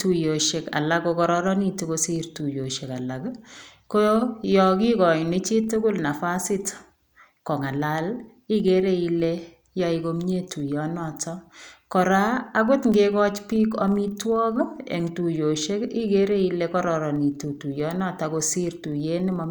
tuyosiek alak kokororonitu kosir tuyosiek alak, ko yokigoini chitugul nafasit kongalal ii igere ile yoe komie tuyonoto. Kora agot ngegochi biik amitwogik eng tuyosiek igere ile kororonitu tuyonoto kosir tuyet ne